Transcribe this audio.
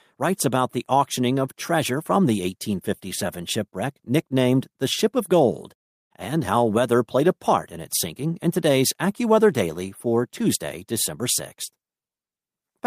writes about the auctioning of treasure from the 1857 shipwreck nicknamed the Ship of Gold and how weather played a part in its sinking in today's AccuWeather Daily for Tuesday, December 6th.